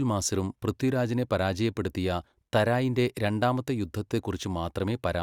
മാസിറും പൃഥ്വിരാജിനെ പരാജയപ്പെടുത്തിയ തരായിന്റെ രണ്ടാമത്തെ യുദ്ധത്തെക്കുറിച്ച് മാത്രമേ